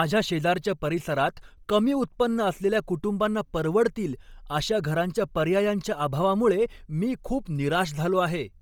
माझ्या शेजारच्या परिसरात कमी उत्पन्न असलेल्या कुटुंबांना परवडतील अशा घरांच्या पर्यायांच्या अभावामुळे मी खूप निराश झालो आहे.